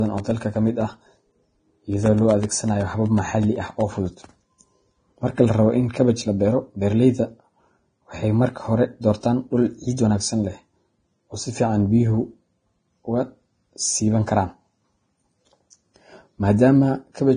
badan oo dalka ka mid ah, iyadoo loo adeegsanayo habab maxalli ah oo fudud. Marka la rabo in kabaaj la beero, beeraleyda waxay marka hore doortaan dhul ciid wanaagsan leh oo si fiican biyuhu uga siiban karaan, maadaama kabaajku